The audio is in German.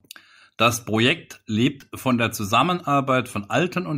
Das Projekt lebt von der Zusammenarbeit von alten und